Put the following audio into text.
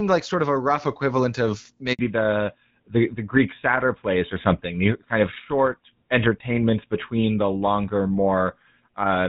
like sort of a rough equivalent of maybe the the, the Greek satyr plays or something. The kind of short entertainments between the longer, more uh,